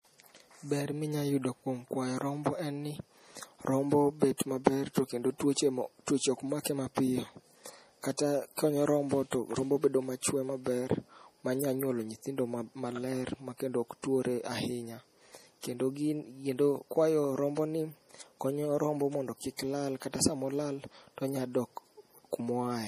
Ber ma inyalo yudo kuom kwayo rombo en ni rombo obet maber to kendo tuoche ok make mapiyo. Kata ka okon rombo to rombo nyalo bedo machwe maber. ma nyalo nyuolo nyithindo maler makendo ok tuore ahinya. Kendo kwayo rombonki konyo rombo mondo rombo kik lal. Kata sama olal to onyalo dok kuma oaye.